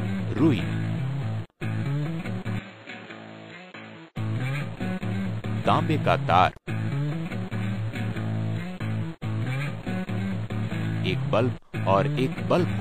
रुई तांबे का तार एक बल्ब और एक बल्ब